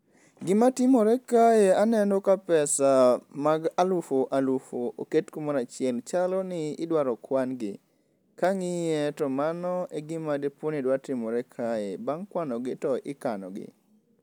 Gimatimore kae aneno ka pesa mag alufu alufu oket kumorachiel, chaloni idwaro kwan gi. Kang'iye to mano e gima dipo ni dwa timore kae, bang' kwanogi to ikanogi.